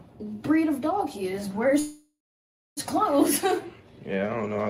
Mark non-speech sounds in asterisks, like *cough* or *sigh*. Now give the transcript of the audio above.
breed of dog he is wears clothes. *laughs* yeah, I don't know.